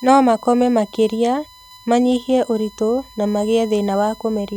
No makome makĩria, manyihie ũritũ, na magĩe thĩĩna wa kũmeria.